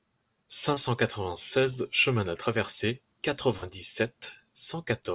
cinq cent quatre-vingt-seize chemin de la Traversée, quatre-vingt-dix-sept, cent